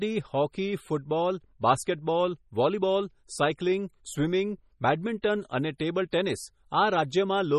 hockey, football, basketball, volleyball, cycling, swimming, badminton અને table tennis આ રાજ્યમાં